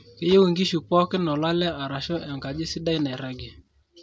keyieu inkishu pookin olale arashu enkaji sidai nairagie